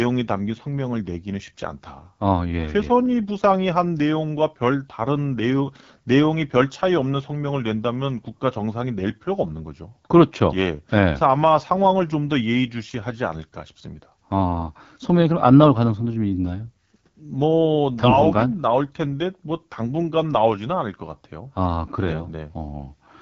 내용이 담긴 성명을 내기는 쉽지 않다. 어, 예, 최선희 예. 부상이 한 내용과 별 다른 내용 내용이 별 차이 없는 성명을 낸다면 국가 정상이 낼 필요가 없는 거죠. 그렇죠. 예. 예. 그래서 아마 상황을 좀 더 예의주시하지 않을까 싶습니다. 아, 소명이 그럼 안 나올 가능성도 좀 있나요? 뭐 당분간? 나오긴 나올 텐데 뭐 당분간 나오지는 않을 것 같아요. 아 그래요. 네. 네. 어,